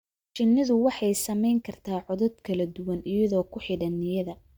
Shinnidu waxay samayn kartaa codad kala duwan iyadoo ku xidhan niyadda.